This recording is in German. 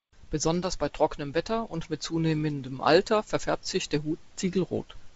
Besonders bei trockenem Wetter und mit zunehmendem Alter verfärbt sich der Hut ziegelrot.